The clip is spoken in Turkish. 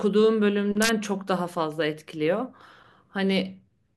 okuduğun bölümden çok daha fazla etkiliyor. Hani